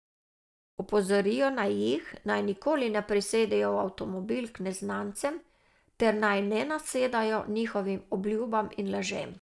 Opozorijo naj jih, naj nikoli ne prisedejo v avtomobil k neznancem ter naj ne nasedajo njihovim obljubam in lažem.